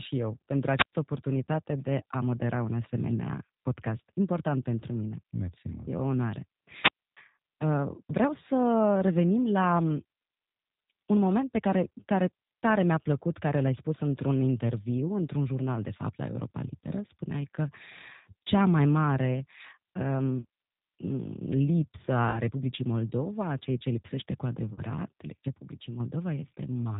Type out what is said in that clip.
și eu pentru această oportunitate de a modera un asemenea podcast. Important pentru mine. Mersi mult. E o onoare. Ă, vreau să revenim la un moment pe care, care tare mi-a plăcut, care l-ai spus într-un interviu, într-un jurnal, de fapt, la Europa Liberă. Spuneai că cea mai mare um, Mm, a Republicii Moldova, ceea ce lipsește cu adevărat Republicii Moldova este marea.